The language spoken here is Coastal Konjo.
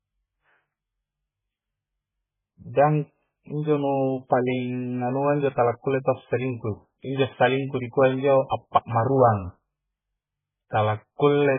kan injo nu paling anua injo tala kulle taua selingkuh, injo salingkuh dikua injo a'ppamaruang tala kulle